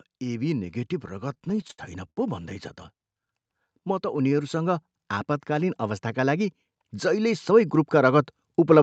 AB negative रगत नै छैन पो भन्दैछ त। म त उनीहरूसँग आपत्कालीन अवस्थाका लागि जहिल्यै सबै ग्रुपका रगत उपलब्ध हुन्छन्